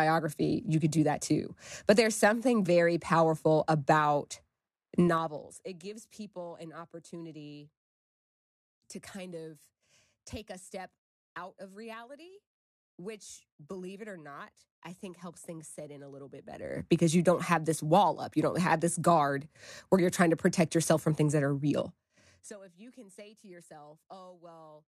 autobiography you could do that too but there's something very powerful about novels it gives people an opportunity to kind of take a step out of reality which believe it or not, I think helps things set in a little bit better because you don't have this wall up. You don't have this guard where you're trying to protect yourself from things that are real. So if you can say to yourself, oh, well,